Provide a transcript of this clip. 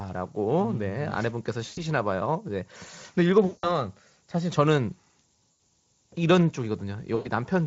시킵니다라고 음. 네 아내분께서 시키시나 봐요. 네. 근데 읽어 보면 사실 저는 이런 쪽이거든요. 여기 남편